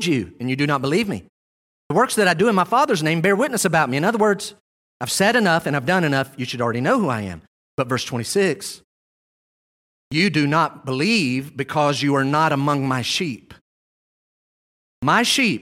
you, and you do not believe me. The works that I do in my Father's name bear witness about me. In other words, I've said enough and I've done enough. You should already know who I am. But verse 26 you do not believe because you are not among my sheep. My sheep,